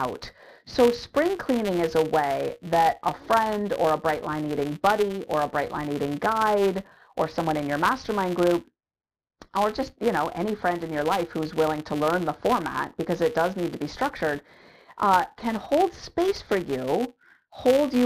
out. So spring cleaning is a way that a friend or a bright line eating buddy or a bright line eating guide or someone in your mastermind group or just, you know, any friend in your life who's willing to learn the format because it does need to be structured, uh, can hold space for you, hold you